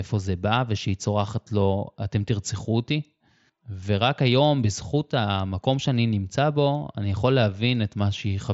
מאיפה זה בא, ושהיא צורחת לו, אתם תרצחו אותי. ורק היום, בזכות המקום שאני נמצא בו, אני יכול להבין את מה שהיא